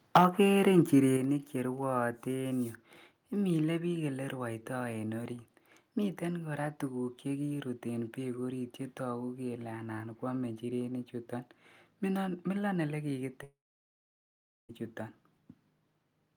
Akere njirenik che rwoote en yu, imile biik ele rwoito en orit ,miten kora tuguk che kirut en beek orit chetoku kele anan kwome njireni chuton, milon ole kikitekta chuton.